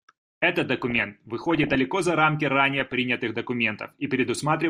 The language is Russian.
Этот документ выходит далеко за рамки ранее принятых документов и предусматривает